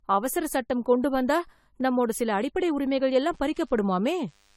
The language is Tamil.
அவசர சட்டம் கொண்டு வந்தா , நம்மோட சில அடிப்படை உரிமைகள் எல்லாம் பறிக்கப்படுமாமே.